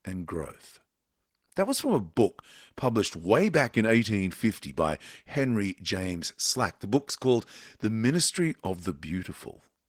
and growth. That was from a book published way back in 1850 by Henry James Slack. The book's called The Ministry of the Beautiful.